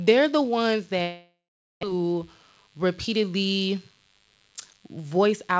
they're the ones that to repeatedly voice